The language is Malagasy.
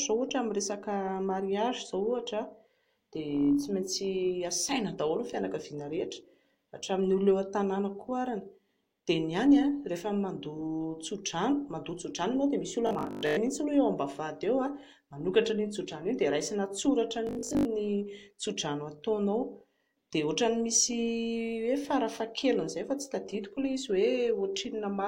izao ohatra raha amin'ny resaka mariazy izao ohatra dia tsy maintsy hasaina daholo ny fianakaviana rehetra hatamin'ny olona eo an-tanàna koa ary, dia ny any rehefa mandoa tso-drano dia misy olona mandray mihintsy aloha eo am-bavahady eo manokatra an'iny tso-drano iny dia raisina an-tsoratra mihintsy ny tso-drano hataonao. Dia ohatran'ny hoe misy hoe farafaha-keliny izay fa tsy tadidiko ilay izy hoe ohatrinona